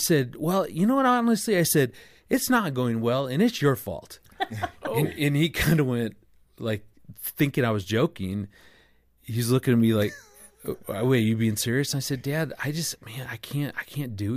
said, well, you know what? Honestly, I said, it's not going well and it's your fault. oh. and, and he kind of went like thinking I was joking. He's looking at me like, uh, wait, you being serious? And I said, Dad, I just, man, I can't, I can't do